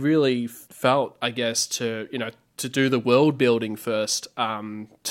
really felt, I guess, to you know to do the world building first, um,